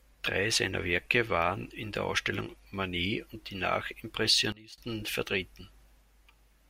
Drei seiner Werke waren in der Ausstellung "Manet und die Nach-Impressionisten" vertreten.